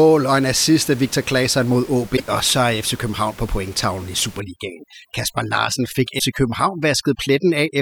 mål og en assist af Victor Claesson mod OB, og så er FC København på pointtavlen i Superligaen. Kasper Larsen fik FC København vasket pletten af